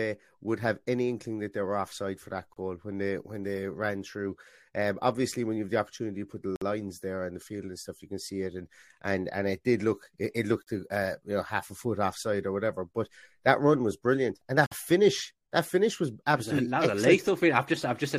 today would have any inkling that they were offside for that goal when they when they ran through. Um, obviously, when you have the opportunity to put the lines there on the field and stuff, you can see it, and and and it did look it, it looked uh, you know half a foot offside or whatever. But that run was brilliant, and that finish. That finish was absolutely. That was a lethal finish. I've just I've just said